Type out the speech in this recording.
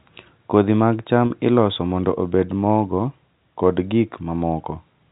Kodhi mag cham iloso mondo obed mogo kod gik mamoko.